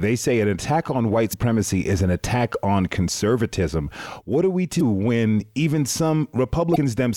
They say an attack on white supremacy is an attack on conservatism. What are we to when even some Republicans